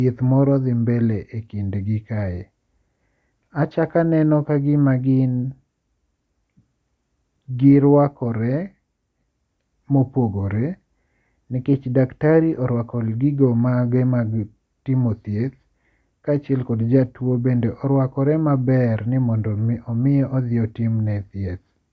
thierth moro dhi mbele e kind gi kae. Achak aneno kagima girwakore mopogore. Nikech daktari orwako gigo mage mag timo thieth kachiel kod jatuo bende orwakore maber ni mondo mi omi odhi otimne thieth.